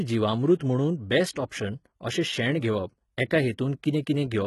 जीवामृत म्हणून best option, अशें शेण घेवप, एका हेतूंत कितें कितें घेवप